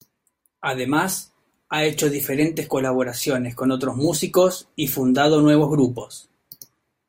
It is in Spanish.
Además ha hecho diferentes colaboraciones con otros músicos y fundado nuevos grupos.